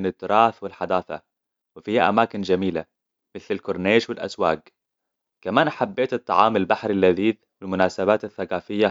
التراث والحداثة. وفيها أماكن جميلة مثل الكورنيش والأسواق. كمان حبيت الطعام البحري اللذيذ والمناسبات الثقافية